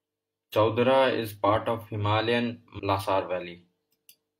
Chaudhara is the part of Himalayan Lassar valley.